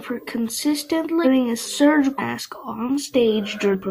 for consistently wearing a surgical mask on stage during